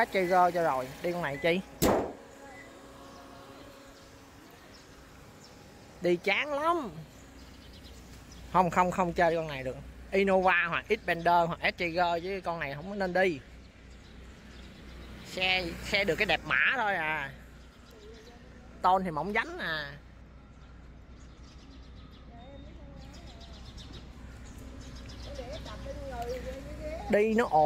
HCG cho rồi đi con này chi đi chán lắm không không không chơi con này được Innova hoặc Xpander hoặc Striger với con này không nên đi xe xe được cái đẹp mã thôi à tôn thì mỏng dánh à đi nó